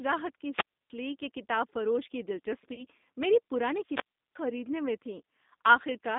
راحت کی لی کہ کتاب فروش کی دلچسپی میری پرانی خریدنے میں تھی۔ آخرکار